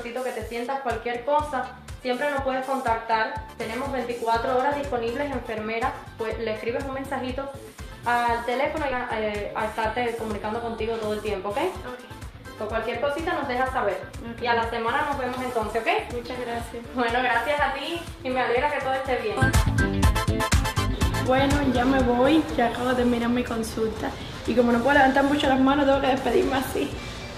que te sientas, cualquier cosa, siempre nos puedes contactar. Tenemos 24 horas disponibles enfermera, pues le escribes un mensajito al teléfono y a, estar eh, estarte comunicando contigo todo el tiempo, ¿ok? ok cualquier cosita nos deja saber. Y a la semana nos vemos entonces, ¿ok? Muchas gracias. Bueno, gracias a ti y me alegra que todo esté bien. Bueno, ya me voy, ya acabo de terminar mi consulta. Y como no puedo levantar mucho las manos, tengo que despedirme así.